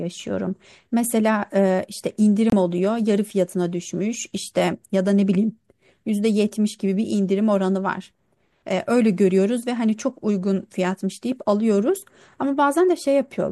yaşıyorum. Mesela e, işte indirim oluyor, yarı fiyatına düşmüş işte ya da ne bileyim %70 gibi bir indirim oranı var. E, öyle görüyoruz ve hani çok uygun fiyatmış deyip alıyoruz. Ama bazen de şey yapıyorlar.